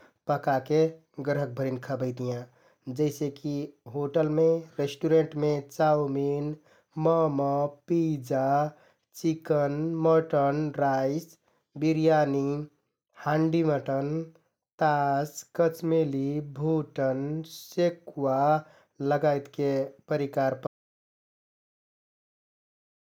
पकाके ग्राहकभरिन खबैतियाँ । जैसेकि होटलमे, रेष्‍टुरेन्टमे chowmein, momo, pizza, chicken, mutton rice, biryani, handi mutton, तास, कचमेलि, भुटन, सेकुवा लगायतके परिकार